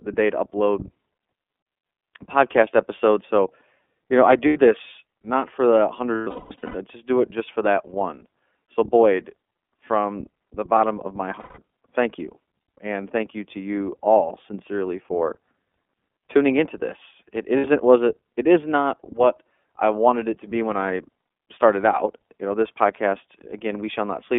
the day to upload podcast episodes. So you know I do this not for the hundreds of listeners. I just do it just for that one. So Boyd, from the bottom of my heart, thank you, and thank you to you all sincerely for tuning into this. It, it isn't was it it is not what I wanted it to be when I started out. You know, this podcast again, we shall not sleep